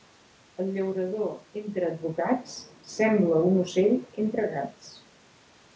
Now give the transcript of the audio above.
El llaurador entre advocats sembla un ocell entre gats.